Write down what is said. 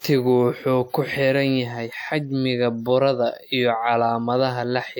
Waqtigu wuxuu ku xiran yahay xajmiga burada iyo calaamadaha la